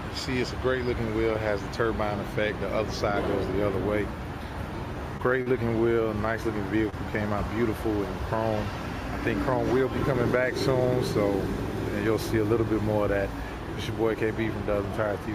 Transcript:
See, it's a great looking wheel, has the turbine effect. The other side goes the other way. Great looking wheel, nice looking vehicle. Came out beautiful in chrome. I think chrome will be coming back soon, so you'll see a little bit more of that. It's your boy KB from Dubs and Tire